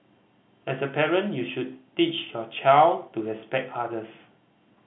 as a parent you should teach your child to respect others